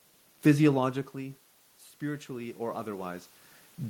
physiologically, spiritually, or otherwise,